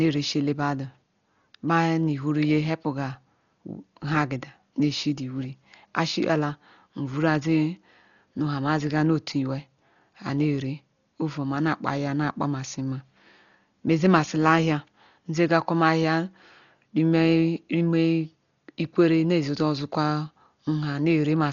neri ayi sini ele bedu ma nu ihurum hie paga nhagida hea shie wiri nrshida varu ze nga me zi notu iwai abe ri ovu oma nakpaga Nekpa masim me ze ma nla akia nzegam ri nuya kawerre neze zorzukwa nha neare